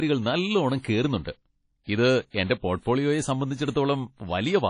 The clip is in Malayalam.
ഓഹരികൾ നല്ലോണം കേറുന്നുണ്ട്! ഇത് എന്റെ പോർട്ട്ഫോളിയോയെ സംബന്ധിച്ചിടത്തോളം വലിയ